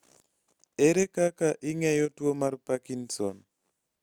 ere kaka ing'eyo tuo mar pakinson?